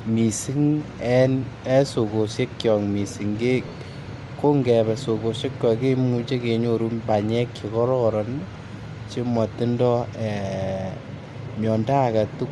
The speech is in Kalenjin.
missing en sokoshekyok missing ko ngebee sokoshekyok kemuche kenyorun banyek che kororon ii che motindo miondo agetugul